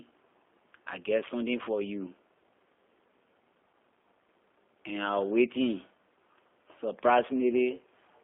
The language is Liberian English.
I something for you and I was waiting surprisingly